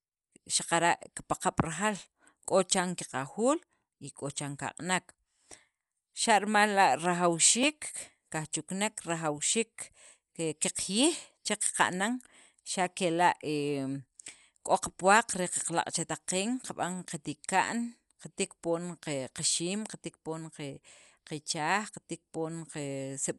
xaqara' kipaqab' rajaal, k'o chiran kiqajuul, y k'o chiran kaq'nek, xa' rimal la' rajawxiik kajchuknek, rajawxiik qaqjiyij che qaqana'n xa' kela' he k'o qapuwaq re qaqlaq' chetaq qeen qab'an qatika'n, qatiik poon qe qaxiim, qatiik poon qe qichaaj, qatiik poon qe